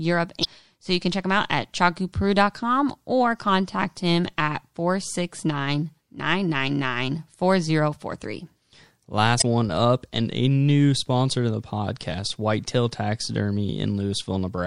Europe, So you can check him out at chakuperu.com or contact him at 469 999 4043. Last one up, and a new sponsor to the podcast, Whitetail Taxidermy in Louisville,